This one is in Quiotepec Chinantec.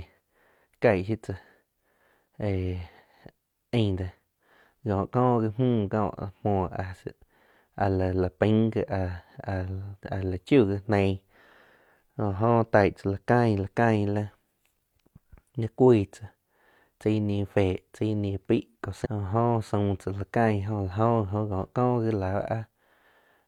kaig shiu tsáh én aing dó ngó ko gi mü ko muoh áh lá-lá pein wi áh-áh-áh la chiug wi neig jó oh taig tzá la cain, la cain li, cuig tzá chaig ni féh chai ní peig cosain jóh oh saum tzá la cain la jo gi oh ko có wi láháh